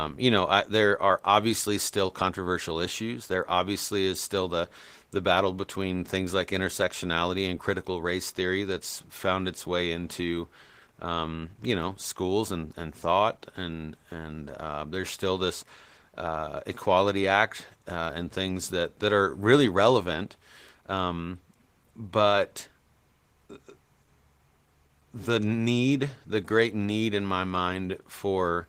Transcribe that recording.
you know, I, there are obviously still controversial issues. There obviously is still the the battle between things like intersectionality and critical race theory that's found its way into um, you know schools and, and thought and and uh, there's still this uh, equality act uh, and things that that are really relevant um, but the need the great need in my mind for